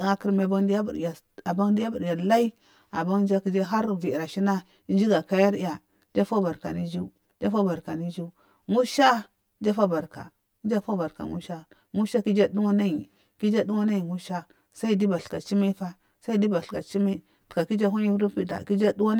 adungakur mai aban duyar aburya aban duya aburyar layi abankuja harviri ashina iju ga kauri ya ija fobaka anuju jufobarka anu iju musha ijufobarka ijufobarka musha musha kugu aduwanal kuju aduwanal musha sai giyu bathuka chumai fa sai giyu bathuka chumaifa taka kuju wanyi iviri pida kija duwanai